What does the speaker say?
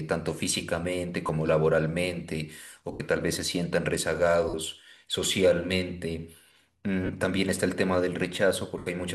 tanto físicamente como laboralmente, o que tal vez se sientan rezagados socialmente. Mm, También está el tema del rechazo, porque hay muchas